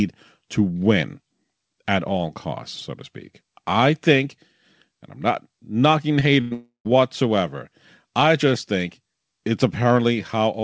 to win at all costs, so to speak. I think, and I'm not knocking Hayden whatsoever. I just think it's apparently how